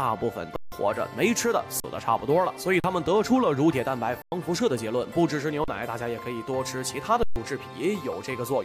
大部分都活着，没吃的死的差不多了，所以他们得出了乳铁蛋白防辐射的结论。不只是牛奶，大家也可以多吃其他的乳制品也有这个作